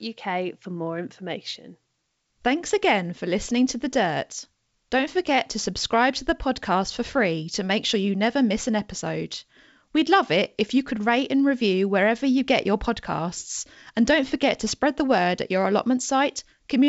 for more information. Thanks again for listening to The Dirt. Don't forget to subscribe to the podcast for free to make sure you never miss an episode. We'd love it if you could rate and review wherever you get your podcasts. And don't forget to spread the word at your allotment site,